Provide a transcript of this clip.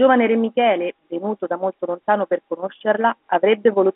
giovane Re Michele, venuto da molto lontano per conoscerla, avrebbe voluto